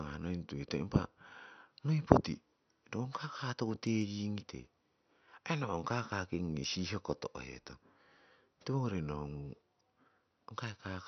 Impa noi poti ong hiya toku teiyingite aii ho nong kaka kingi sihoki to'hetong. Tiwongori nohungung ong kai kaka